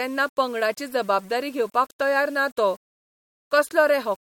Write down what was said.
तेन्ना पंगडाची जबाबदारी घेवपाक तयार ना तो, कसलो रे हो